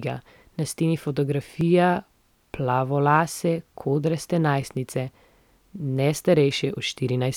na steni fotografija plavolase kodraste najstnice, ne starejše od štirinajst